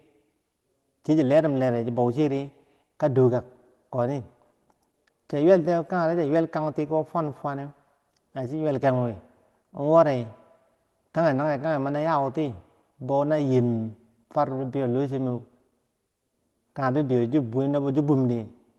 chi lerm lere, chiya yuwel tiye kangedi chiya yul kangtiyee ko fuwan fuwam wori, kanye nanye kanye mani ayauti na yem far bibiye lochiye kanye bi biyo chi